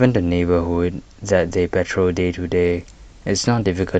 the neighbourhood that they patrol day to day it's not difficult